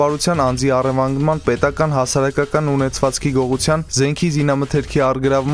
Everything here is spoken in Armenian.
բռնաբարության անձի առևանգման, պետական հասարակական ունեցվածքի գողության, զենքի զինամթերքի արգրավման,